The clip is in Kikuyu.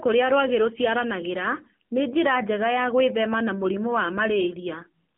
kũrĩa rwagĩ rũciaranagĩra nĩ njĩra njega ya gwĩthema na mũrimũ wa malaria.